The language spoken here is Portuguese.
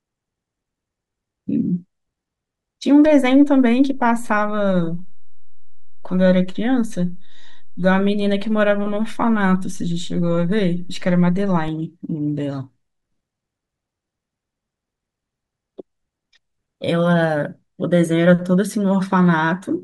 sim. Tinha um desenho também que passava quando eu era criança, de uma menina que morava num orfanato, se a gente chegou a ver. Acho que era Madeline, o nome dela. Ela, o desenho era todo assim no orfanato